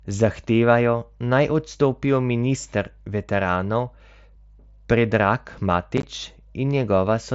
Zahtevajo, naj odstopijo minister veteranov Predrag Matić in njegova